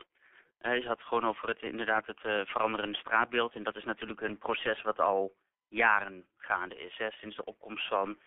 Uh, eh, je had het gewoon over het, inderdaad het uh, veranderende straatbeeld. En dat is natuurlijk een proces wat al jaren gaande is. Hè, sinds de opkomst van